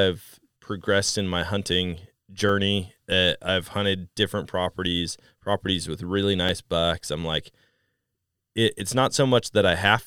I've progressed in my hunting journey, uh, I've hunted different properties, properties with really nice bucks. I'm like, it, it's not so much that I have